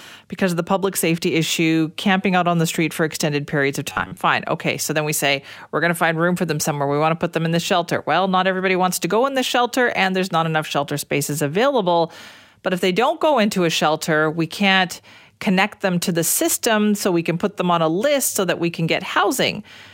because of the public safety issue, camping out on the street for extended periods of time. Fine. Okay. So then we say, we're going to find room for them somewhere. We want to put them in the shelter. Well, not everybody wants to go in the shelter, and there's not enough shelter spaces available. But if they don't go into a shelter, we can't connect them to the system so we can put them on a list so that we can get housing.